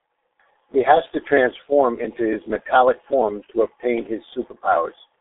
He has to "transform into his metallic form" to obtain his superpowers.